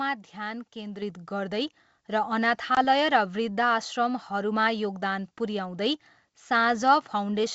ध्यान केन्द्रित गर्दै र अनाथालय र वृद्धाश्रमहरूमा योगदान पुऱ्याउँदै साँझ फाउन्डेसन